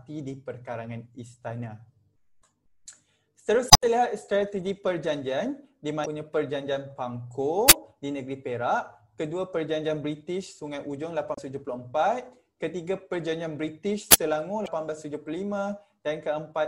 mati di perkarangan istana. Seterusnya lihat strategi perjanjian di mana berlakunya perjanjian Pangko di negeri Perak, kedua perjanjian British Sungai Ujong 1874, ketiga perjanjian British Selangor 1875 dan keempat